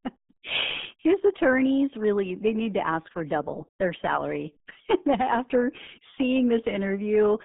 his attorneys really they need to ask for double their salary after seeing this interview